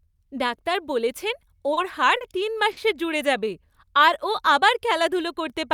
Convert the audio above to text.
doctor বলেছেন ওর হাড় তিন মাসে জুড়ে যাবে আর ও আবার খেলাধুলো করতে